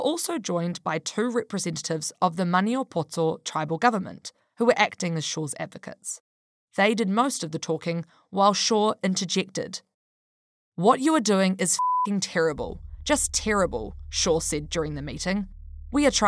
also joined by two representatives of the Maniapoto tribal government, who were acting as Shaw's advocates. They did most of the talking while Shaw interjected. What you are doing is fing terrible. Just terrible, Shaw said during the meeting. We are trying